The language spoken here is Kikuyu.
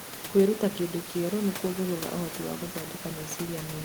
Kwĩruta kĩndũ kĩerũ nĩ kuongereraga ũhoti wa gũthondeka meciria merũ.